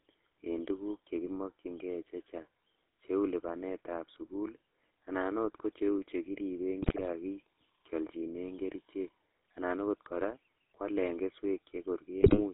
en tuguk chekimakingei chechang cheu lobanet ab sugul anan Kou chekiribenbgei chekialen kerchek chekibiten nyanyik anan okot kotkraa kialen kerchek AK keswek cheimuche